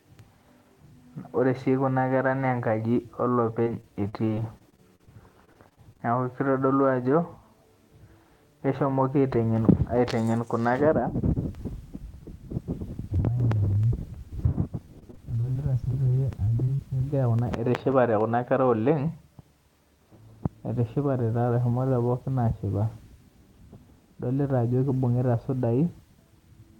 ore si kuna kera na enkaji olopeny etii neaku kitodolu ajo keshomoko aitengen kuna kera, adolita si ajo etishipate kuna kera oleng etishapate eshomo pooki ashipa, adolta ajo ibungita sudai